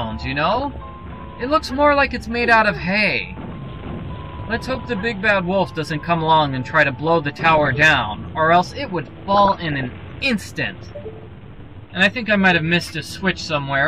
you know? It looks more like it's made out of hay. Let's hope the big bad wolf doesn't come along and try to blow the tower down, or else it would fall in an instant. And I think I might have missed a switch somewhere,